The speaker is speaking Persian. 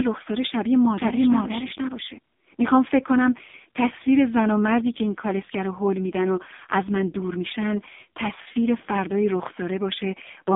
رخساره شبیه مادرش نباشه میخوام فکر کنم تصویر زن و مردی که این کالسکه رو هول میدن و از من دور میشن تصویر فردای رخساره باشه با